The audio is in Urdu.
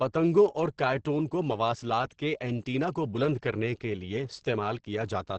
پتنگوں اور کاۓٹون کو مواصلات کے اینٹینا کو بلند کرنے کے لیے استعمال کیا جاتا